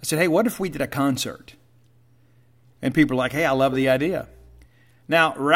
I said, Hey, what if we did a concert? And people were like, Hey, I love the idea. Now,